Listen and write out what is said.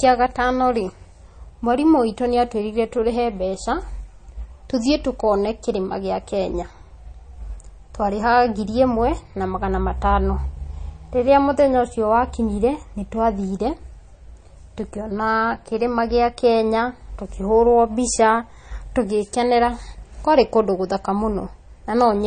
kĩa gatano rĩ, mwarimũ witũ nĩatwĩrĩre tũrĩhe mbeca tũthiĩ tũkone kĩrĩma gĩa Kenya ,twarĩhaga ngiri ĩmwe na magana matano. Rĩrĩa mũthenya ũcio wakinyire nĩtwathire tũkĩona uhh kĩrĩma gĩa Kenya ,tũkĩhũrwa mbica, tũgĩkenera, kwarĩ kũndũ gũthaka mũno na no